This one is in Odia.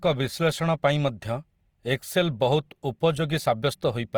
ବିଶ୍ଳେଷଣ ପାଇଁ ମଧ୍ୟ ଏକ୍ସେଲ୍ ବହୁତ ଉପଯୋଗୀ ସାବ୍ୟସ୍ତ ହୋଇପାରେ